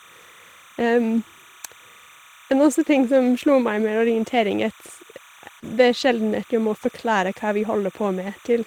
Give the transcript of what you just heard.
En også ting som slo meg med orientering, at det er sjelden at jeg må forklare hva vi holder på med til